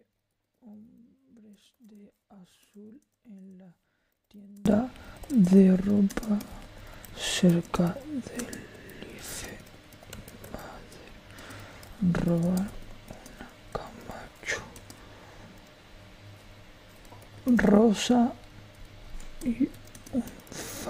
hombres de azul en la tienda de ropa cerca del IFE. robar una camacho rosa y un